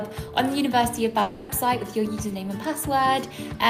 on the University of Bath website with your username and password, um,